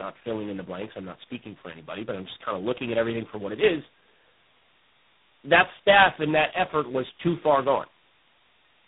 not filling in the blanks, I'm not speaking for anybody, but I'm just kind of looking at everything for what it is. That staff and that effort was too far gone.